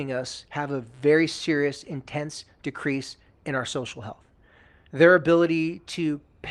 us have a very serious, intense decrease in our social health. Their ability to